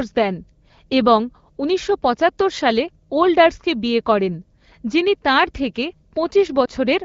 দেন এবং ঊনিশশো পচাত্তর সালে ওল্ডার্সকে বিয়ে করেন, যিনি তাঁর থেকে পঁচিশ বছরের